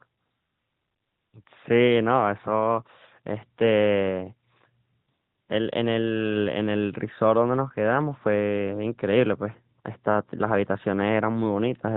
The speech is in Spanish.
Sí, no, eso, este. El, en el, en el resort donde nos quedamos fue increíble, pues. Esta- las habitaciones eran muy bonitas,